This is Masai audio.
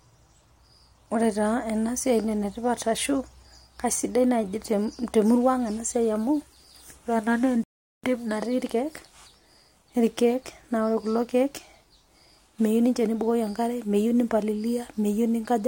Ore taa ena siai naa enetipat ashu keisidai naaji te murua ang ena siai amu, ore ena naa entim natii irkiek. Naa ore kulo kiek metieu ninche nibukoki enkare, meyieu ni mpalililia, meyieu ninkaja.